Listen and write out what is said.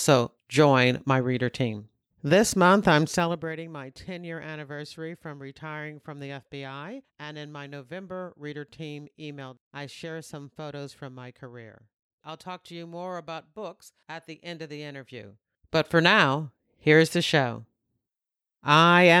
also join my reader team. This month, I'm celebrating my 10 year anniversary from retiring from the FBI, and in my November reader team email, I share some photos from my career. I'll talk to you more about books at the end of the interview. But for now, here's the show. I am